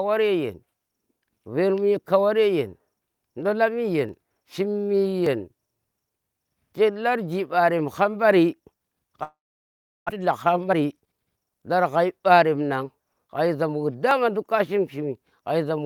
kawar ya yen, vur mi kawar ye yen ndola me yen, shiim mii yen ti larji ɓarem har mbari, ti dli har mbari, ghai mbarem nang ghai zambuk da ma nduka shim shim mii, ghai zambuk